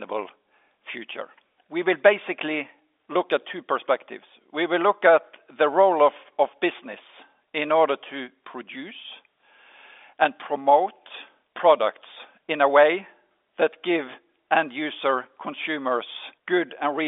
future. We will basically look at two perspectives. We will look at the role of business in order to produce and promote products in a way that give end user consumers good and real